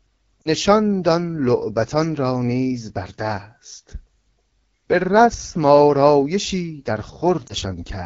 نشاندان لعبتان را نیز بر دست به رسم آرایشی در خوردشان